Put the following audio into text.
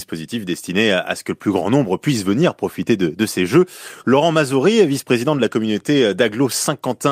dispositif destiné à ce que le plus grand nombre puisse venir profiter de, ces jeux. Laurent Mazori, vice-président de la communauté d'Aglo Saint-Quentin